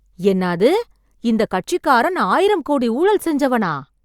என்னாது... இந்த கட்சிக்காரன் ஆயிரம் கோடி ஊழல் செஞ்சவனா...